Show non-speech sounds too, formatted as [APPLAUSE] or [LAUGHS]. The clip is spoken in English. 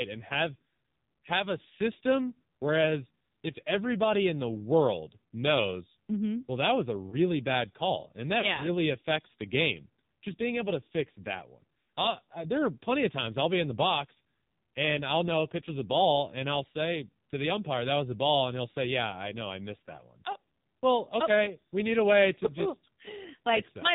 and have have a system. Whereas if everybody in the world knows, mm-hmm. well, that was a really bad call and that yeah. really affects the game, just being able to fix that one. Uh, there are plenty of times I'll be in the box and I'll know a pitch was a ball and I'll say to the umpire, that was a ball. And he'll say, yeah, I know, I missed that one. Oh. Well, oh. okay. Oh. We need a way to [LAUGHS] just like, fix that. my